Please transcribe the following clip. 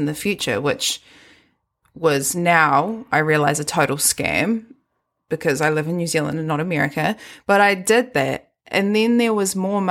in the future, which was now I realize a total scam because I live in New Zealand and not America, but I did that. And then there was more